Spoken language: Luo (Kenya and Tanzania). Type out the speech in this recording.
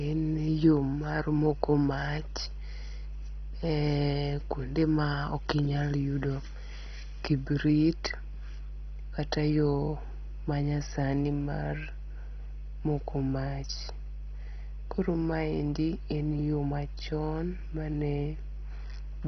eneyo mar moko mach e kuonde ma okinyal yudo kibrit, kata yo manyasani mar moko mach, koro maendi en yo machon ma